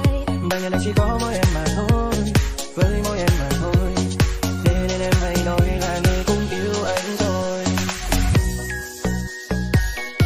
bao nhiêu này chỉ có mỗi em mà thôi với mỗi em mà thôi thế nên em hãy nói là người cũng yêu anh rồi